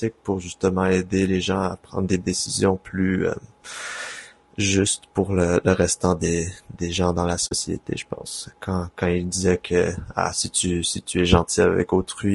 pour justement aider les gens à prendre des décisions plus, euh, justes pour le, le restant des, des gens dans la société, je pense. Quand, quand il disait que ah, si tu, si tu es gentil avec autrui,